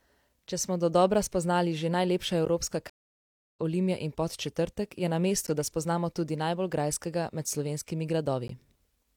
Če smo dodobra spoznali že najlepša evropska Olimje in Podčetrtek, je na mestu, da spoznamo tudi najbolj grajskega med slovenskimi gradovi!